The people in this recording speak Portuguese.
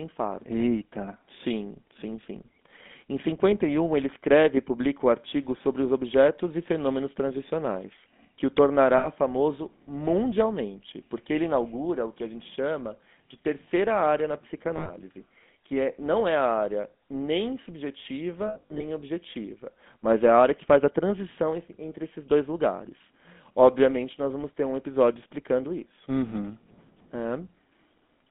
infarto. Eita! Sim, sim, sim. Em 51, ele escreve e publica o artigo sobre os objetos e fenômenos transicionais, que o tornará famoso mundialmente, porque ele inaugura o que a gente chama de terceira área na psicanálise, que é, não é a área nem subjetiva nem objetiva, mas é a área que faz a transição entre esses dois lugares. Obviamente, nós vamos ter um episódio explicando isso. Uhum. É.